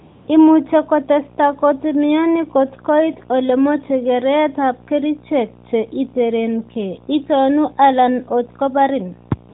Imuche kotesta kot mioni kot koit ole moche keret ap kerichek, che iterenke, itonu alan ot koparin